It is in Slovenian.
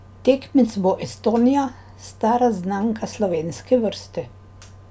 Tekmec bo Estonija, stara znanka slovenske vrste.